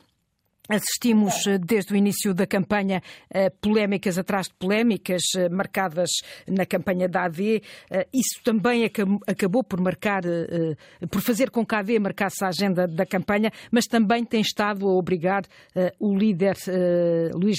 Assistimos eh, desde o início da campanha a eh, polémicas atrás de polémicas, eh, marcadas na campanha da AD. Isso também acabou por marcar, por fazer com que a AD marcasse a agenda da campanha, mas também tem estado a obrigar o líder Luís